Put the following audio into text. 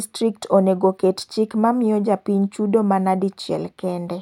distrikt onego oket chik mamiyo japiny chudo mana dichiel kende.